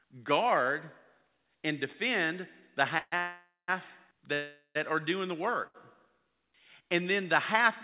guard and defend the half that are doing the work. And then the half